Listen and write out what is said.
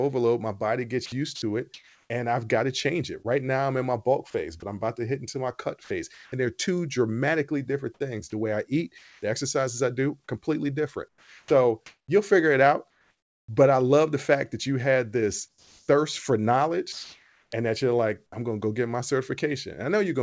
overload, my body gets used to it and I've got to change it. Right now, I'm in my bulk phase, but I'm about to hit into my cut phase. And they're two dramatically different things. The way I eat, the exercises I do, completely different. So you'll figure it out. But I love the fact that you had this thirst for knowledge and that you're like, I'm going to go get my certification. And I know you're going